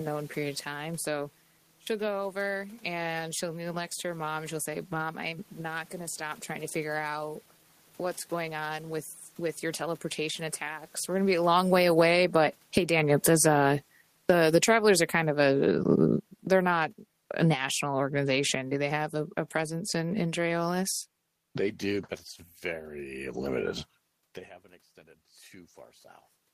unknown period of time. So she'll go over and she'll kneel next to her mom. She'll say, "Mom, I'm not going to stop trying to figure out what's going on with with your teleportation attacks. We're going to be a long way away, but hey, Daniel, does uh the the travelers are kind of a they're not a national organization. Do they have a, a presence in in Draolis? They do, but it's very limited they haven't extended too far south.